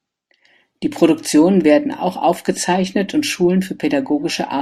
Die Produktionen werden auch aufgezeichnet und Schulen für pädagogische